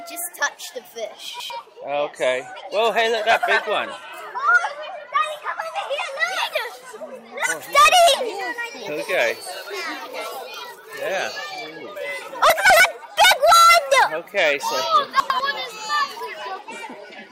just touched the fish. Okay. Yes. Well, hey, look, that big one. Look, Daddy! Okay. Yeah. Oh, look at that big one! Okay, so... Oh, that one is massive!